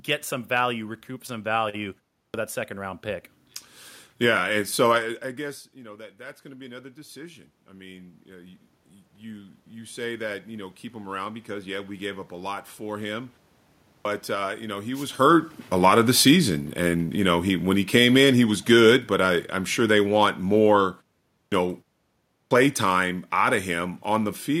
get some value, recoup some value for that second round pick. Yeah, and so I, I, guess you know that that's going to be another decision. I mean, you, you, you you say that you know keep him around because yeah we gave up a lot for him, but uh, you know he was hurt a lot of the season, and you know he when he came in he was good, but I I'm sure they want more, you know, play time out of him on the